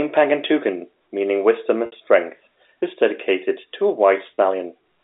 "Pangantucan", meaning wisdom and strength, is dedicated to a white stallion.